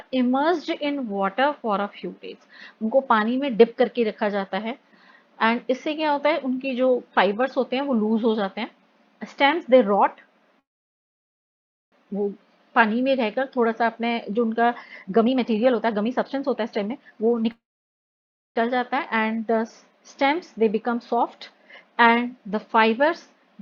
emerge in water for a few days उनको पानी में डिप करके रखा जाता है एंड इससे क्या होता है उनकी जो फाइबर्स होते हैं वो लूज हो जाते हैं स्टेम्स दे रॉट वो पानी में रहकर थोड़ा सा अपने जो उनका गमी मटेरियल होता है गमी सब्सटेंस होता है स्टेम में वो निकल जाता है and the stems they become soft and the fibers